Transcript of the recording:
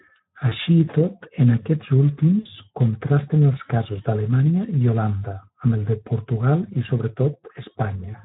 Així i tot, en aquests últims contrasten els casos d'Alemanya i Holanda, amb el de Portugal i, sobretot, Espanya.